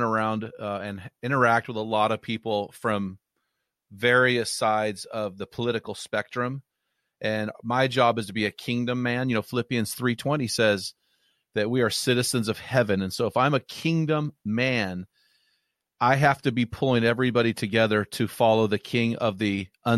around uh, and interact with a lot of people from various sides of the political spectrum and my job is to be a kingdom man you know philippians 3.20 says that we are citizens of heaven and so if i'm a kingdom man I have to be pulling everybody together to follow the king of the